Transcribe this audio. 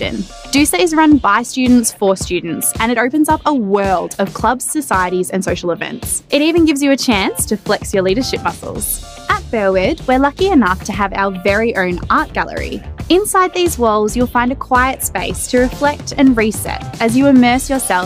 Dusa is run by students for students, and it opens up a world of clubs, societies, and social events. It even gives you a chance to flex your leadership muscles. At Burwood, we're lucky enough to have our very own art gallery. Inside these walls, you'll find a quiet space to reflect and reset as you immerse yourself